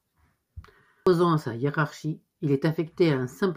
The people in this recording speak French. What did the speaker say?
S'opposant à sa hiérarchie, il est affecté à un simple